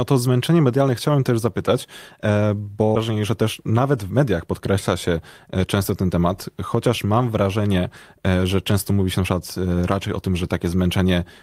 o to zmęczenie medialne chciałem też zapytać, e, bo wrażenie, że też nawet w mediach podkreśla się e, często ten temat, chociaż mam wrażenie, e, że często mówi się na przykład raczej o tym, że takie zmęczenie